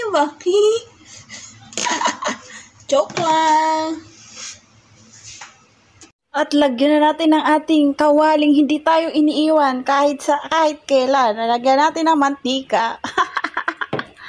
ba? Joke lang! At lagyan na natin ng ating kawaling hindi tayo iniiwan kahit sa kahit kailan. Lagyan natin ng mantika.